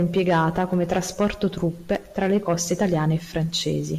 impiegata come trasporto truppe tra le coste italiane e francesi.